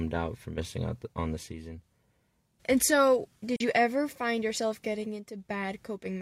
out for missing out the, on the season. And so, did you ever find yourself getting into bad coping